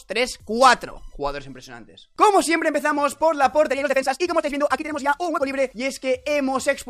3, 4 jugadores impresionantes. Como siempre empezamos por la portería y los defensas y como estáis viendo aquí tenemos ya un hueco libre y es que hemos